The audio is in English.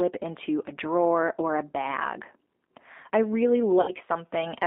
into a drawer or a bag. I really like something